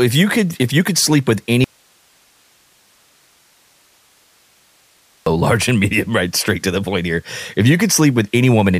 if you could if you could sleep with any large, and medium right straight to the point here. If you could sleep with any woman in